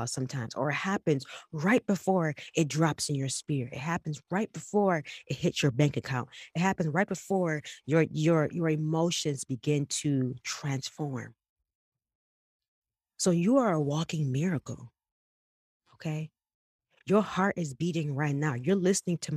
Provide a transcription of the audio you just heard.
sometimes, or it happens right before it drops in your spirit. It happens right before it hits your bank account. It happens right before your your your emotions begin to transform. So you are a walking miracle. Okay. Your heart is beating right now. You're listening to